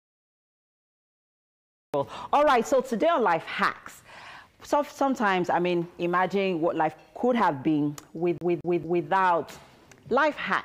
all. All right, so today on life hacks, so sometimes, I mean, imagine what life could have been without life